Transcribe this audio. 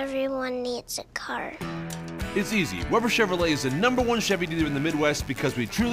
everyone needs a car. It's easy. Weber Chevrolet is the number one Chevy dealer in the Midwest because we truly